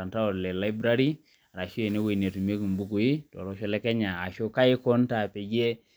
le library ashu ewoi natumieki mbukui aahu kaikunita peyiw